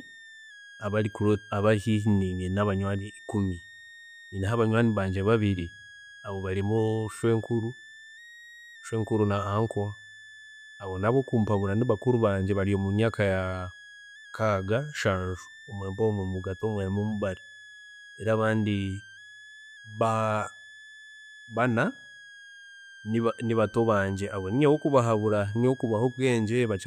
abari haihi nanye nabanywaani ikumi, nyineho banywaani bangye babiri, abo barimu shenkuru, shwenkuru na uncle abo nabokumpabura bari mumyaaka ya nkaaga nshaanju omwempaho nimwe bari, rero abandi bana nibato bangye, abo ninye wokubahabura, ninye wokubaha obwengye bakyaari